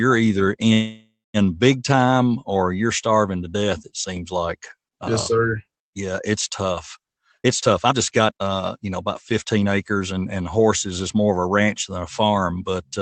you're either in big time or you're starving to death. It seems like. Uh, yes, um, sir. Yeah, it's tough. It's tough. I've just got uh, you know about 15 acres and and horses. It's more of a ranch than a farm, but